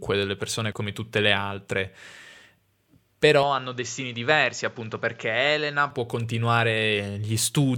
delle persone come tutte le altre però hanno destini diversi, appunto perché Elena può continuare gli studi,